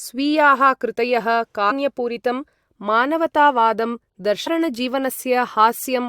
स्वीयाः कृतयः, कारुण्यपूरितं मानवतावादं दर्शयन्तः साधारणजीवनस्य हास्यम्